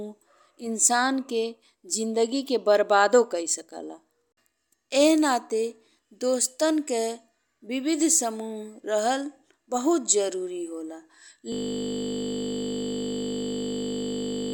समूह इंसान के जिंदगी के बर्बादो कइ सकेला। एह बाते दोस्तन के विविध समूह रहल बहुत जरूरी होला